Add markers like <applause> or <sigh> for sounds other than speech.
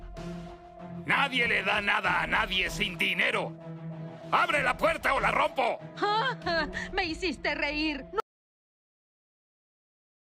Nadie le da nada a nadie sin dinero. ¡Abre la puerta o la rompo! <laughs> Me hiciste reír. No